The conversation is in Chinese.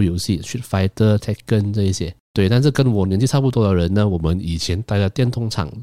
游戏，Street Fighter、Tekken 这一些。对，但是跟我年纪差不多的人呢，我们以前待在电动厂，